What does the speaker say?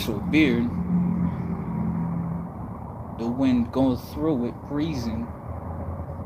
beard, the wind going through it, freezing.